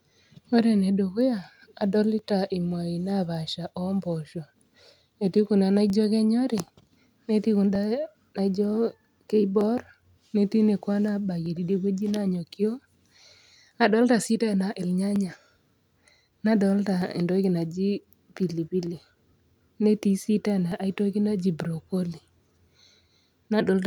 Ore enedukuya adolita imuai napaasha omposho etii kuna naijo kenyori netii kunda naijo keiborr netii nekua nabayie nanyokio adolta sii tena ilnyanya nadolta entoki naji pilipili netii sii tena aitoki naji brocoli nadolta